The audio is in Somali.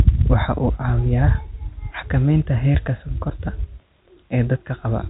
waxa uu caawiyaa xakamaynta heerka sonkorta ee dadka qaba